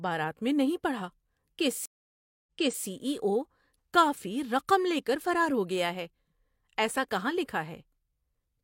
اخبارات میں نہیں پڑھا کہ سی ای او کافی رقم لے کر فرار ہو گیا ہے۔ ایسا کہاں لکھا ہے؟